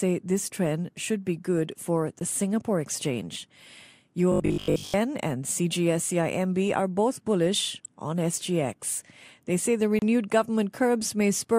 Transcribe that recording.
say this trend should be good for the Singapore exchange. UOB Kay Hian and CGSCIMB are both bullish on SGX. They say the renewed government curbs may spur